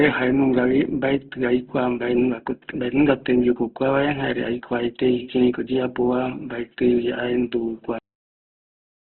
jaenungavi, jare aikua vaera mbaenungako kua tembiuva, jare aikuaetei kïraiko oyeapova, nbaetɨ aendu kua